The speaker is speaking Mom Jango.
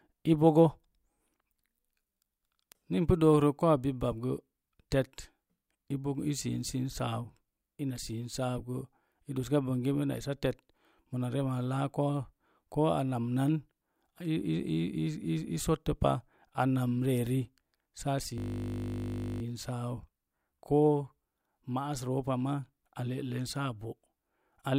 boon hi npu dookrək kouwa bibba gə i sisin saau ina esa tetgə i dooska bonge mona ree laa kou ko namnan i-i-i-i sottəpa a nam riveri sə a sin sau ko ma'as roopa ma a le'eklen saa bo’